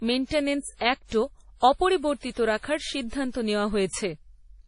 maintenance, অ্যাক্টও, অপরিবর্তিত রাখার সিদ্ধান্ত নেওয়া হয়েছে